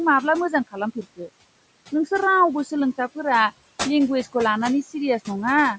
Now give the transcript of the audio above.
माब्ला मोजां खालामफेरखो? नोंसोर रावबो सोलोंसाफोरा लेंगुवेजखौ लानानै सिरियास नङा!